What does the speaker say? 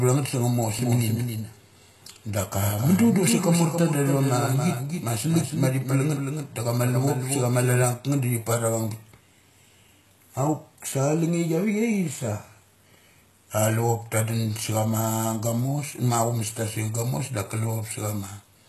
bthangeth sa nga mor sa muni na. Daka mudu da sek amorta nda athava magit ma salik ma thi plung ngeth da chama luchop sa cha ma lat anga kangeth da thi par avang bik. Auk sa alange chiavi sa ala chop tata dun sa chama gamas ma aumasta sa cha gamos dok ka cha luchop sa chama.